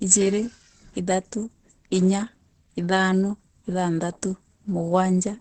ijiri ithatu inya ithano ithathatu mugwanja